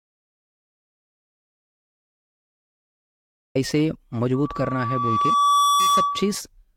कैसे मजबूत करना है बोल के ये सब चीज़